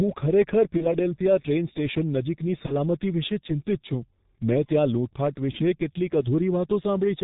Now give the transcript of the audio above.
હું ખરેખર Philadelphia train station નજીકની સલામતી વિશે ચિંતિત છું, મેં ત્યાં લૂંટફાટ વિશે કેટલીક અધૂરી વાતો સાંભળી